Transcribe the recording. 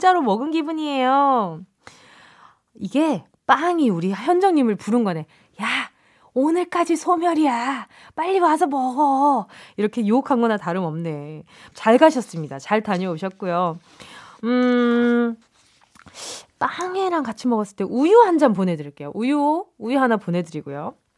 먹은 기분이에요. 이게 빵이 우리 현정님을 부른 거네. 야! 오늘까지 소멸이야. 빨리 와서 먹어. 이렇게 유혹한 거나 다름없네. 잘 가셨습니다. 잘 다녀오셨고요. 음, 빵에랑 같이 먹었을 때 우유 한 잔 보내드릴게요. 우유, 우유 하나 보내드리고요.